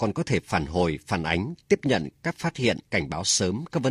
còn có thể phản hồi, phản ánh, tiếp nhận các phát hiện, cảnh báo sớm các vấn